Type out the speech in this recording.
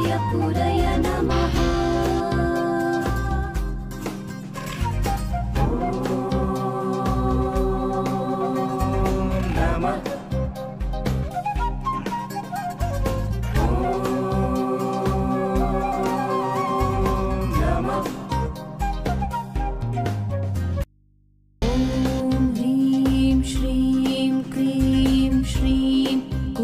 पूरय नमः